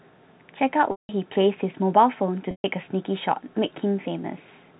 check out he placed his mobile phone to take a sneaky shot make him famous